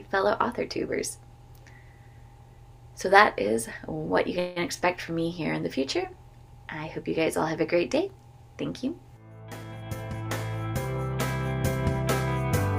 fellow author tubers. So that is what you can expect from me here in the future. I hope you guys all have a great day. Thank you.